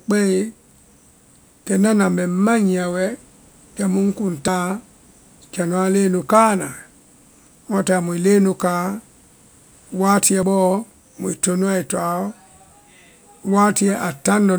kpɛe kɛ ŋna na mbɛ ŋ maĩ nyia wɛ kɛmu ŋkuŋ táa kɛnuã leenu káa na, muã tae muĩ leenu káa watiɛ bɔɔ muĩ to a toaɔ watiɛ a taŋlɔndɔɛ